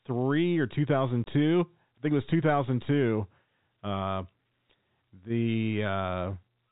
or 2002. I think it was 2002. Uh, the uh,